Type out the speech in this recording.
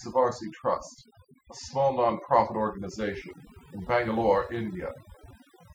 Sivasri Trust, a small non-profit organization, in Bangalore, India.